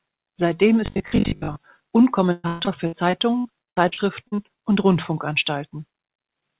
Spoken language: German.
Seitdem ist er Kritiker und Kommentator für Zeitungen, Zeitschriften und Rundfunkanstalten.